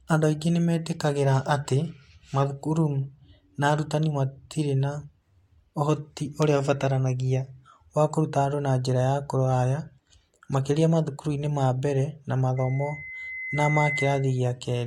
Andũ aingĩ nĩ metĩkagĩra atĩ mathukuru na arutani matirĩ na ũhoti ũrĩa ũbataranagia wa kũruta andũ na njĩra ya kũraya, makĩria mathukuru-inĩ ma mbere ma mathomo na ma kĩrathi gĩa kerĩ.